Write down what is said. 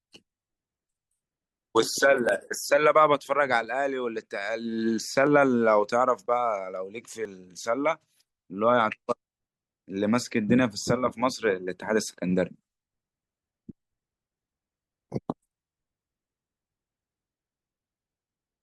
والسله السله بقى بتفرج على الاهلي والت... السله اللي لو تعرف بقى لو ليك في السله اللي هو يعني اللي ماسك الدنيا في السله في مصر الاتحاد السكندري